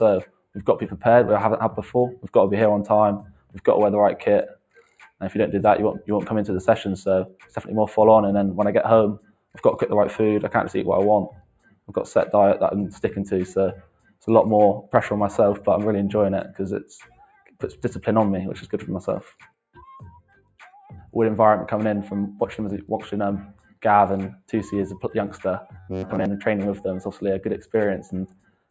so we've got to be prepared. We haven't had before. We've got to be here on time. We've got to wear the right kit. And if you don't do that, you won't, you won't come into the session. So it's definitely more full on. And then when I get home, I've got to cook the right food. I can't just eat what I want. I've got set diet that I'm sticking to, so it's a lot more pressure on myself, but I'm really enjoying it because it puts discipline on me, which is good for myself. All environment coming in from watching them, watching um, Gav and Tusi as a youngster, now coming in and training with them is obviously a good experience, and